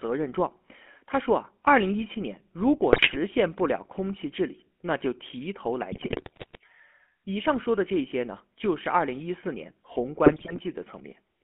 责任状。他说啊，二零一七年如果实现不了空气治理，那就提头来见。以上说的这些呢，就是二零一四年宏观经济的层面。